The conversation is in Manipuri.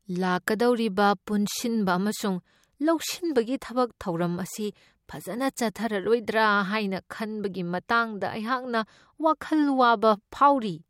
ꯂꯥꯛꯀꯗꯧꯔꯤꯕ ꯄꯨꯟꯁꯤꯟꯕ ꯑꯃꯁꯨꯡ ꯂꯧꯁꯤꯟꯕꯒꯤ ꯊꯕꯛ ꯊꯧꯔꯝ ꯑꯁꯤ ꯐꯖꯅ ꯆꯠꯊꯔꯔꯣꯏꯗ꯭ꯔꯥ ꯍꯥꯏꯅ ꯈꯟꯕꯒꯤ ꯃꯇꯥꯡꯗ ꯑꯩꯍꯥꯛꯅ ꯋꯥꯈꯜ ꯋꯥꯕ ꯐꯥꯎꯔꯤ꯫